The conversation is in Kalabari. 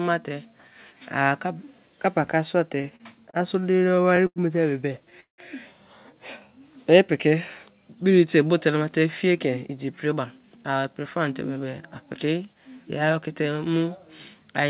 te, a kappa ka a sun te a so diri dawo wari ma te bebe yer piki bri te ibu telema te fieke idi priba, or pri faan te bebe a piki i ao ki mu aye